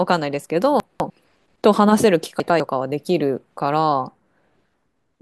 わかんないですけど、と話せる機会とかはできるから、